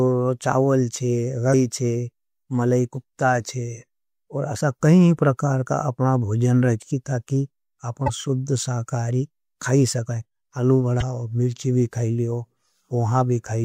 चावल चे, चे, मलै कुप चे, अपना भूजन रखती ताकि सुध्ध साकारी खायी सकें। अलू बड़ा खाओ, मिल्ची भी खाई लेओ, मोहा भी खाई